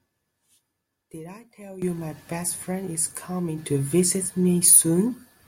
Did I tell you my best friend is coming to visit me soon?